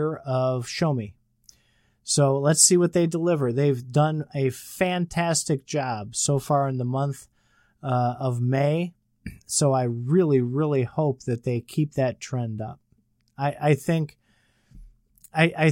of show me. So let's see what they deliver. They've done a fantastic job so far in the month uh, of May. So I really, really hope that they keep that trend up. I, I think, I, I